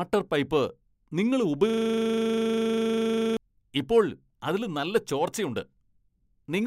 Water pipe നിങ്ങള് ഉപയോഗിക്കുമ്പോ ഇപ്പോൾ അതില് നല്ല ചോർച്ചയുണ്ട്! നിങ്ങൾ